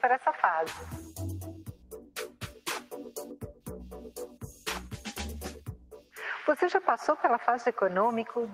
para essa fase. Você já passou pela fase econômico